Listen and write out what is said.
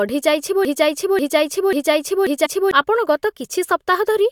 ବଢ଼ିଯାଇଛି ବୋଲି ଆପଣ ଗତ କିଛି ସପ୍ତାହ ଧରି